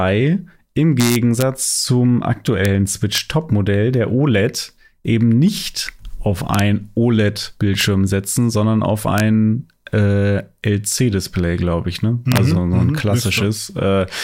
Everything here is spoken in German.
2 im Gegensatz zum aktuellen Switch Top-Modell, der OLED, eben nicht auf ein OLED-Bildschirm setzen, sondern auf einen äh, LC-Display, glaube ich. Ne? Mhm, also so ein mhm, klassisches, äh,